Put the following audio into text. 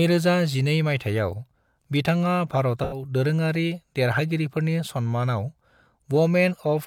2012 माइथायाव, बिथाङा भारताव दारोङारि देरहागिरिफोरनि सन्मानाव वुमेन अफ